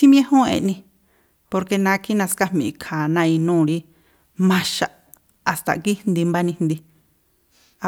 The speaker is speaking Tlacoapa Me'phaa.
tsimiéjúúnꞌ eꞌni, porke nákhí nasngájmi̱ꞌ ikhaa̱ náa̱ inúú rí maxaꞌ. a̱sta̱ ꞌgí jndi mbá ndijndi.